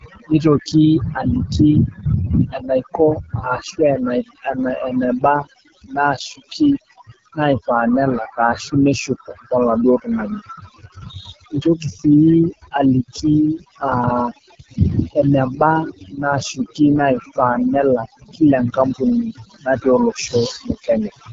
nitoki aliki anaiko ashu eneba naiffaapelak ashu neshuk oladuo tungani nitoki si aliki eneba nashukie kila enkampuni olosho le kenya